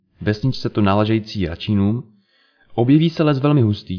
vesničce tu náležející Račínům, objeví se les velmi hustý